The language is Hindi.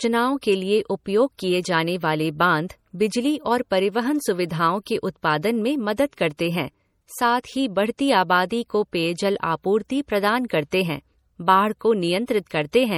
के लिए उपयोग किए जाने वाले बांध बिजली और परिवहन सुविधाओं के उत्पादन में मदद करते हैं, साथ ही बढ़ती आबादी को पेयजल आपूर्ति प्रदान करते हैं, बाढ़ को नियंत्रित करते हैं